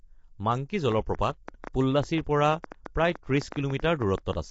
monkey জলপ্ৰপাত পোল্লাচিৰ পৰা প্ৰায় ৩০ কিলোমিটাৰ দূৰত্বত